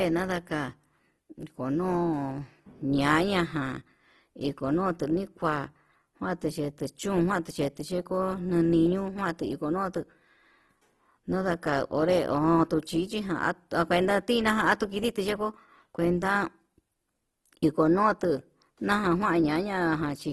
nandaka, ndikonuu ñaña ján ikonutu nikua kaute yete chún kute chete neko'o nani ño'o njuan ndikonutu, nadaka onre ondo chichi na'a kuenda tina jan kundite tiyeko kuenta ikonutu naján kua ñaña chí